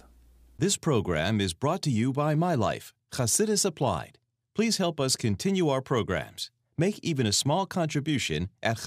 This program is brought to you by My Life, Chassidus Applied. Please help us continue our programs. Make even a small contribution at